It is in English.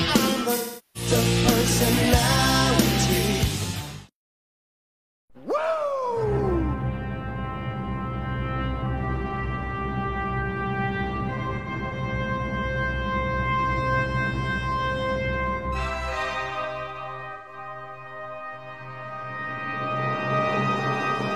personality